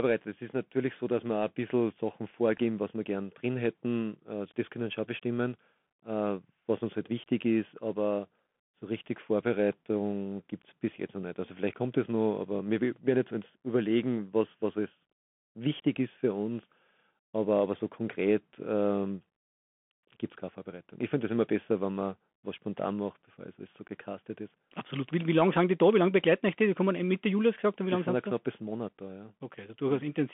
vorbereitet. Es ist natürlich so, dass wir auch ein bisschen Sachen vorgeben, was wir gern drin hätten. Äh, also das können wir schon bestimmen, äh, was uns halt wichtig ist, aber so richtig Vorbereitung gibt es bis jetzt noch nicht. Also vielleicht kommt es noch, aber wir werden jetzt uns überlegen, was, was es wichtig ist für uns. Aber, aber so konkret ähm, gibt es keine Vorbereitung. Ich finde das immer besser, wenn man was spontan mache, bevor es alles so gecastet ist. Absolut. Wie, wie lange sind die da? Wie lange begleiten euch die? Die kommen Mitte Juli, hast gesagt, und wie lange sind ein knappes Monat da, ja. Okay, also durchaus intensiv,